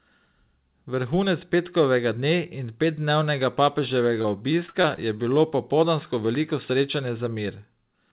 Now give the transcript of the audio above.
Vrhunec petkovega dne in petdnevnega papeževega obiska je bilo popoldansko veliko srečanje za mir.